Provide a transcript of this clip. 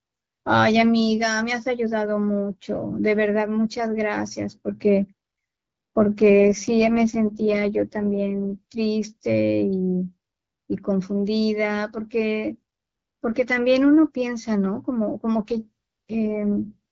Ay, amiga, me has ayudado mucho. De verdad, muchas gracias porque... porque sí me sentía yo también triste y, y confundida, porque, porque también uno piensa, ¿no? Como, como que eh,